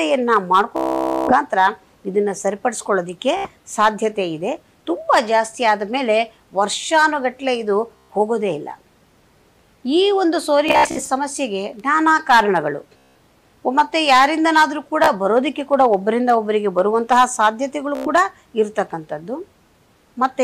ಮಾಡ್ಕೊಳ್ಳೋದ್ರ ಮುಖಾಂತರ ಇದನ್ನು ಸರಿಪಡಿಸ್ಕೊಳ್ಳೋದಕ್ಕೆ ಸಾಧ್ಯತೆ ಇದೆ ತುಂಬ ಜಾಸ್ತಿ ಆದ ಮೇಲೆ ವರ್ಷಾನುಗಟ್ಟಲೆ ಇದು ಹೋಗೋದೇ ಇಲ್ಲ ಈ ಒಂದು ಸೋರಿಯಾಸಿಸ್ ಸಮಸ್ಯೆಗೆ ನಾನಾ ಕಾರಣಗಳು ಮತ್ತು ಯಾರಿಂದನಾದರೂ ಕೂಡ ಬರೋದಕ್ಕೆ ಕೂಡ ಒಬ್ಬರಿಂದ ಒಬ್ಬರಿಗೆ ಬರುವಂತಹ ಸಾಧ್ಯತೆಗಳು ಕೂಡ ಇರ್ತಕ್ಕಂಥದ್ದು ಮತ್ತು